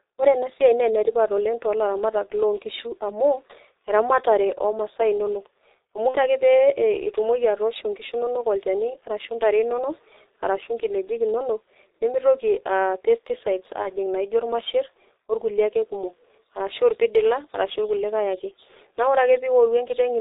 ore ena siai naa enetipat oileng tolaramatak lonkishu amu eramatare omasaa inonok amu pee e itumoki atoosho nkishu inonok olchani arashu intare inonok arashu inkinejik inonok nemitoki uh pesticides ajing naijo irmasherr okulie ake kumok arashu irpidila arashu kulikae ake naku ore ake piworu enkiteng